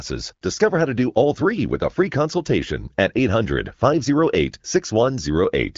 losses. Discover how to do all three with a free consultation at 800 508 6108.